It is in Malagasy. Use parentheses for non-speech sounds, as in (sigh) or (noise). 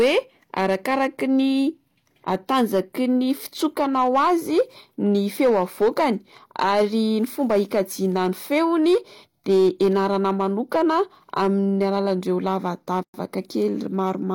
oe arakaraky ny (hesitation) atanjaky ny fitsokanao azy ny feo avokany ary ny fomba hikajiana ny feony de enarana manokana amin'ny alalan'ireo lavadavaka kely maromaro.